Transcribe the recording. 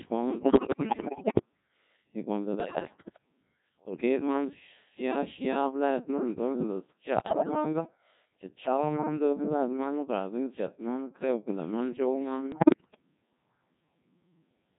c̲h̲ixkwa'n man tib rued nc̲h̲o'b y kuando lë' kualkier man sia xiab lëd knu, entonse lë' sc̲h̲a'la manga c̲h̲ichal man du' knu lëd man knu ga dzekna c̲h̲ët man knu, kreo ke lë' man c̲h̲ow man knu.